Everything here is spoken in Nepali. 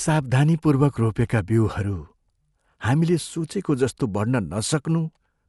सावधानीपूर्वक रोपेका बिउहरू हामीले सोचेको जस्तो बढ्न नसक्नु